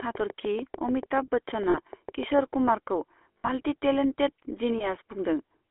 हाथरखि अमिताभ बच्चना किश'र कुमारखौ माल्टिटेलेन्टेद जिनियास बुंदों,